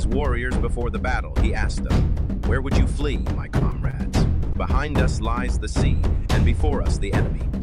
warriors before the battle, he asked them, where would you flee, my comrades? Behind us lies the sea, and before us the enemy.